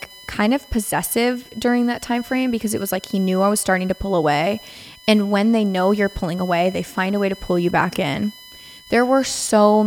kind of possessive during that time frame because it was like he knew I was starting to pull away. And when they know you're pulling away, they find a way to pull you back in. There were so